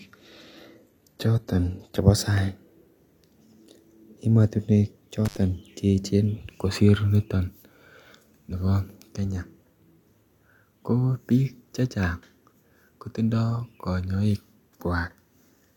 choton chebo sang ak emotinwek choton Che echen kosir niton bo Kenya ko bik chechang kotindoi konyoik kwak